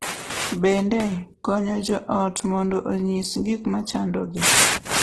Bende, konyo jo ot mondo onyis gik ma chandogi